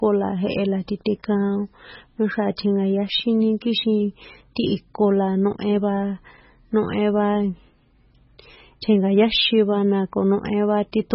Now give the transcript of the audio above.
ko la jehe la titekaon méxra̱ tjenka̱yáxini kixin ti iko la nohe va, nohe va tjenka̱yáxin va na ko nohe va